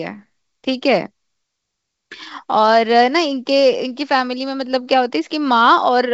है ठीक है और अ, ना इनके इनकी फैमिली में मतलब क्या होता है इसकी माँ और